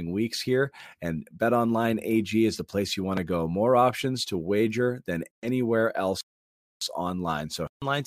weeks here. And Bet Online AG is the place you want to go. More options to wager than anywhere else online. So online